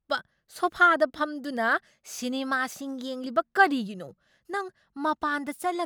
ꯁꯣꯐꯥꯗ ꯐꯝꯗꯨꯅ ꯁꯤꯅꯦꯃꯥꯁꯤꯡ ꯌꯦꯡꯂꯤꯕ ꯀꯔꯤꯒꯤꯅꯣ? ꯅꯪ ꯃꯄꯥꯟꯗ ꯆꯠꯂꯒ